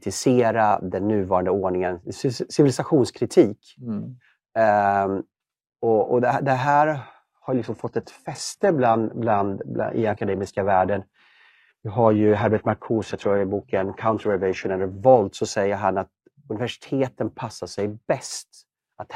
kritisera den nuvarande ordningen, civilisationskritik. Mm. Um, och, och det, det, här har liksom fått ett fäste bland, bland, bland, i akademiska världen. Vi har ju Herbert Marcuse, tror i boken Counter Revolution and Revolt, så säger han att universiteten passar sig bäst att